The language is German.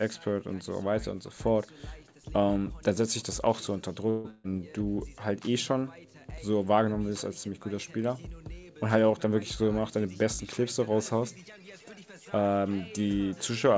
MCU-Expert und so weiter und so fort, ähm, da setzt sich das auch so unter Druck, wenn du halt eh schon so wahrgenommen wirst als ziemlich guter Spieler und halt auch dann wirklich so immer noch deine besten Clips so raushaust. Ähm, die Zuschauer